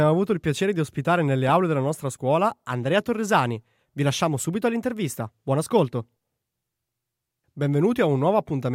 avuto il piacere di ospitare nelle aule della nostra scuola Andrea Torresani. Vi lasciamo subito all'intervista. Buon ascolto! Benvenuti a un nuovo appuntamento